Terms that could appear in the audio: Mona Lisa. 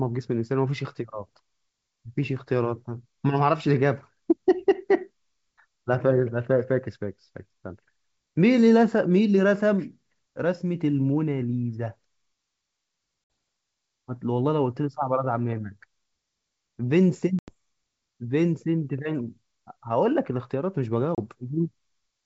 في جسم الإنسان مفيش اختيارات مفيش اختيارات ما أنا معرفش الإجابة لا فاكس لا فا- فاكس فاكس فاكس استنى مين اللي رسم مين اللي رسم رسمة الموناليزا هت- والله لو قلت لي صعب رد عن منك فينسنت فينسنت فين هقول لك الاختيارات مش بجاوب